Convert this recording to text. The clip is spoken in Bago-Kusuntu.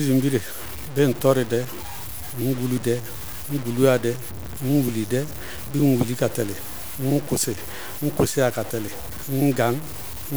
Kedzimbire bɩɩ ŋ tɔrɩ dɛ ŋñ gúlu dɛ ñ gulúwá dɛ ññ wuli dɛ, bɩɩ ŋ wuli ka tɛlɩ ññ kʋsɩ. Ñ kʋsɩyá ka tɛlɩ, ññ gañ. Ñ